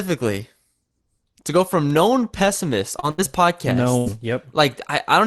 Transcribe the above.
specifically, to go from known pessimist on this podcast. Known, yep. Like I, I don't